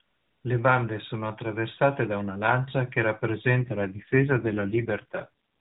Le bande sono attraversate da una lancia che rappresenta la difesa della libertà.